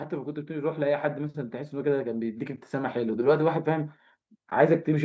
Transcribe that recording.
حتى لما كنت بتروح لاي حد مثلا تحس انه كده كان بيديك ابتسامه حلوه دلوقتي واحد فاهم عايزك تمشي